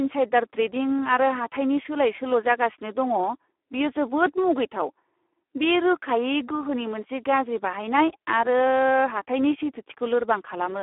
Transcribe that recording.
Insider trading आरो हाथाइनि सोलाय सोल' जागासिनो दङ, बियो जोबोद मुगैथाव। बे रोखायै गोहोनि मोनसे गाज्रि बाहायनाय आरो हाथाइनि सैथोथिखौ लोरबां खालामो!